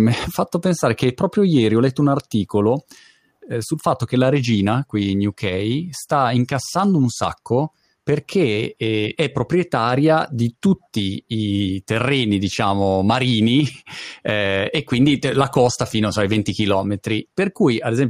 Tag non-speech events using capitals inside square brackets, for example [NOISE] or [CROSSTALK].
mi [LAUGHS] ha fatto pensare che proprio ieri ho letto un articolo eh, sul fatto che la regina qui in UK sta incassando un sacco perché eh, è proprietaria di tutti i terreni, diciamo, marini [LAUGHS] eh, e quindi te- la costa fino so, ai 20 km. Per cui, ad esempio,